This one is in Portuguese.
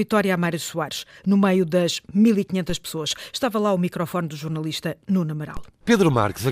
vitória a Mário Soares, no meio das 1.500 pessoas. Estava lá o microfone do jornalista Nuno Amaral. Pedro Marques